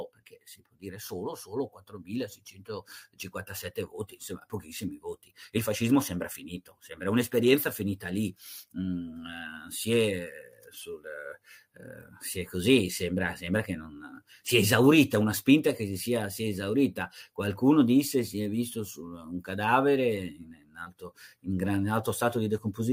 perché si può dire solo, solo 4.657 voti, insomma pochissimi voti. Il fascismo sembra finito, sembra un'esperienza finita lì. Mm, eh, si è sul, eh, si è così, sembra, sembra che non si è esaurita, una spinta che si sia si è esaurita. Qualcuno disse si è visto su un cadavere in, in, alto, in, gran, in alto, stato di decomposizione,